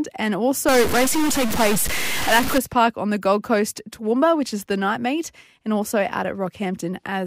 And also, racing will take place at Aquis Park on the Gold Coast, Toowoomba, which is the night meet, and also out at Rockhampton as